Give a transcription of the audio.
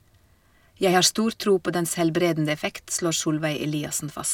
- Jeg har stor tro på dens helbredende effekt, slår Solveig Eliassen